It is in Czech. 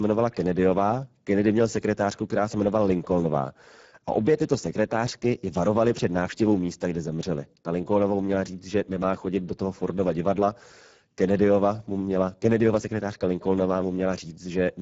jmenovala Kennedyová, Kennedy měl sekretářku, která se jmenovala Lincolnová. A obě tyto sekretářky je varovaly před návštěvou místa, kde zemřeli. Ta Lincolnovou měla říct, že nemá chodit do toho Fordova divadla, Kennedyova, mu měla, Kennedyova sekretářka Lincolnová mu měla říct, že